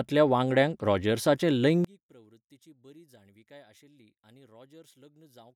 वांगड्यांक रॉजर्साचे लैंगीक प्रवृत्तीची बरी जाणविकाय आशिल्ली आनी रॉजर्स लग्न जावंक